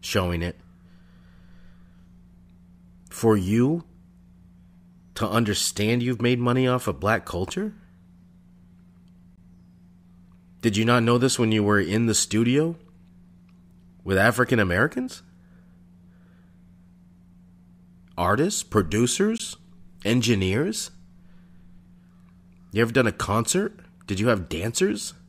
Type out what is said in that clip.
showing it. For you to understand you've made money off of black culture? Did you not know this when you were in the studio with African Americans? Artists, producers, engineers? You ever done a concert? Did you have dancers?